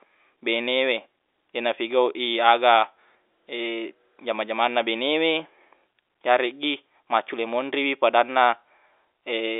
bene we deq nafigauq i aga jama-jamanna bene we yareggi maccule monri wi fadanna